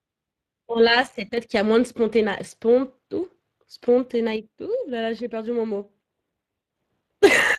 Bon, là, c'est peut-être qu'il y a moins de spontané... Spont... ouh, Spontanéité. Ouh là là, j'ai perdu mon mot.